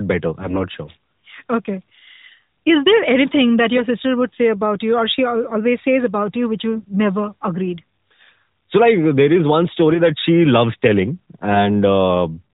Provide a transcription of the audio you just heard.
it better i'm not sure okay is there anything that your sister would say about you or she always says about you which you never agreed so, like, there is one story that she loves telling, and uh,